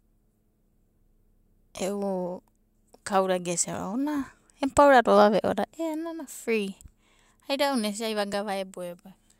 e'u kauda gesia ro'ava ona em paurada ova ve'ova e? Ea nana fri aidauna esiava ai vaga va eboebo,